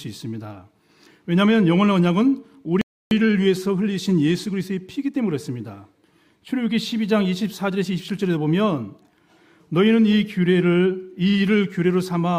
수 있습니다. 왜냐하면 영원의 언약은 우리를 위해서 흘리신 예수 그리스도의 피기 때문에 그습니다 출애굽기 12장 24절에서 27절에 보면 너희는 이 규례를 이 일을 규례로 삼아